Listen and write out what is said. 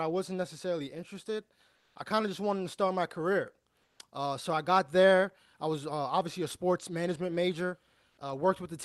I wasn't necessarily interested. I kind of just wanted to start my career. Uh, so I got there. I was uh, obviously a sports management major. Uh, worked with the